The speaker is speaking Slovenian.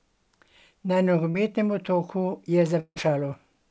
Na nogometnem Otoku je završalo!